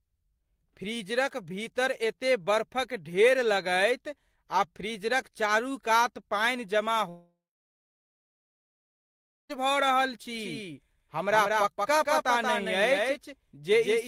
फ्रीजरक भीतर एते बर्फक ढेर लगैत आ फ्रीजरक चारूकात पानि जमा भऽ रहल अछि, हमरा पक्का पता नहि अछि जे ई सुरक्षित